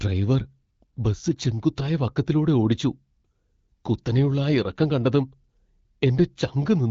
driver bus ചെങ്കുത്തായ വക്കത്തൂടെ ഓടിച്ചു, കുത്തനെയുള്ള ആ ഇറക്കം കണ്ടതും എന്റെ ചങ്കു